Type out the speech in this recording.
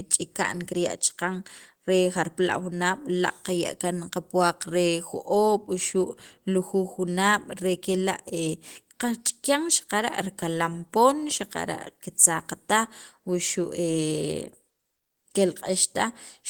chika'n kirya' chaqan re jarpala' junaab' laaq' qaya' kaan qapuwaq re jo'oob' wuxu' lujuuj junaab' re kela' qach'ikyan xaqara' rikalam poon xaqara' kitzaq taj wuxu' kelq'extaj